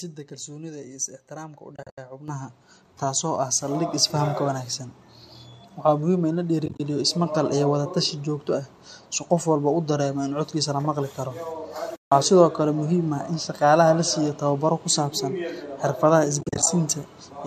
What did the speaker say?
dhisidda kalsoonida iyo ixtiraamka u dhexeeya xubnaha, taas oo ah saldhigga isfahamka wanaagsan. Waxaa muhiim ah in la dhiirrigeliyo ismaqal iyo wada tashi joogto ah, si qof walba uu dareemo in codkiisa la maqli karo. Waxaa sidoo kale muhiim ah in shaqaalaha la siiyo tababaro ku saabsan xirfadaha isgaarsiinta